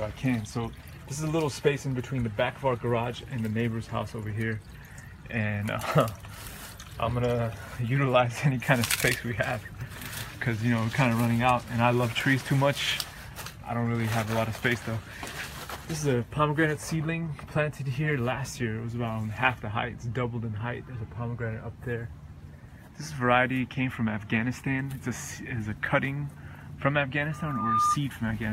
I can. So this is a little space in between the back of our garage and the neighbor's house over here. And uh, I'm gonna utilize any kind of space we have because you know we're kind of running out. And I love trees too much. I don't really have a lot of space though. This is a pomegranate seedling planted here last year. It was about half the height. It's doubled in height. There's a pomegranate up there. This variety came from Afghanistan. It's a, it's a cutting from Afghanistan or a seed from